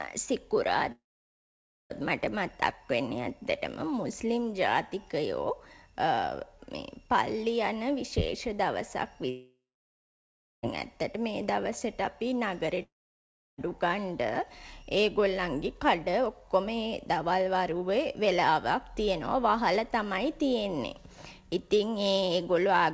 සිකුරාදා මට මතක් වෙන්නේ ඇත්තටම මුස්ලිම් ජාතිකයෝ පල්ලි යන විශේෂ දවසක් දැන් ඇත්තටම ඒ දවසට අපි නගරෙට බඩු ගන්ඩ ඒගොල්ලන්ගේ කඩ ඔක්කොම දවල් වරුවෙ වෙලාවක් තියෙනවා වහලා තමයි තියෙන්නේ. ඉතින් ඒ ඒගොල්ලෝ